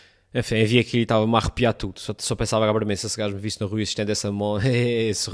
Enfim, vi aquilo e estava-me a arrepiar tudo. Só, só pensava agora para mim, se esse gajo me visse na rua e estendesse a mão, eh,